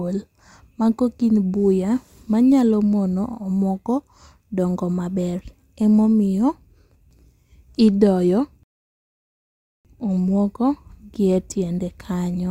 ogolmago gin buya manyalo mono omuogo dongo maber. Emomiyo idoyo omuogo gi e tiende kanyo.